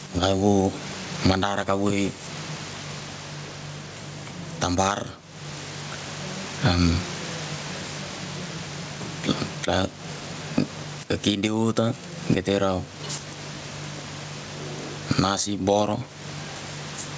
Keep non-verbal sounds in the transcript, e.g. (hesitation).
A vu mandar kavu (unintelligible) (hesitation) km di uta gai te rau nasi boro